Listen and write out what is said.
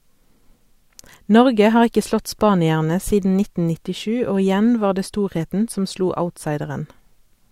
Norge har ikke slått spanierne siden 1997, og igjen var det storheten som slo outsideren.